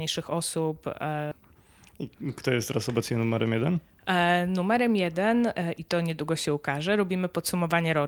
osób e, I kto jest teraz obecnie numerem jeden? E, numerem jeden, e, i to niedługo się ukaże, robimy podsumowanie